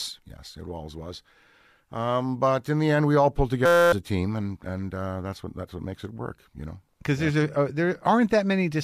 yes, it always was. Um, but in the end, we all pulled together a team, and and uh, that's what that's what makes it work, you know. Because yeah. there's a uh, there aren't that many